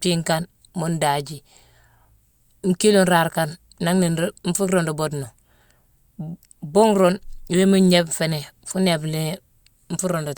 nthiigh kane mune ndaajii. Nkiili nraare kane, nanghna nfuu ruundu doodena. Bungh rune, wiima ngnébe fééni fuu néébe nfuu ruundutun